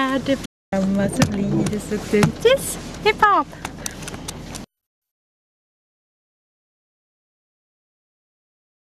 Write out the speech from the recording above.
du blir gammal så blir du så tung. Yes, hiphop!